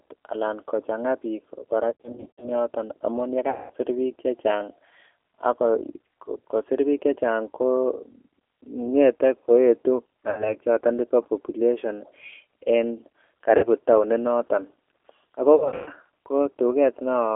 alan kochang'a biik kora chemiten yoton amun yekakosir biik chechang ako sir biik chechang koo ng'ete koetu aa ng'alek choton chepo population en karibu taoni noton, ako kora tuget ne oo